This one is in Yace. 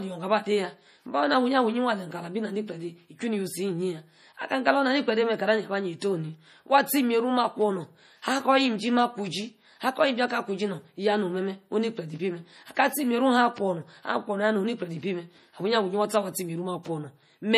íyíor-gor aba nor yaa. mba ayor afuu-yi waa. alam kalor abi na-ni-îkplede. ichuí ni-iwi utie. iyin-yie yaa. aka kalor. ina-ni-ikplede meh. kana neyi aba. ayíe tie-oh. waa-atiem. yeru mah akwo nor. akor yim iji ma akwor nor. ma-aku-che. akor yim-ji. ya kuji ya nom meh. oh-no ni. ikplede ibi aka atiem yeru ahem akwo nor yaa ni-ikplede ibi meh. awu. yi awu yi waa. meh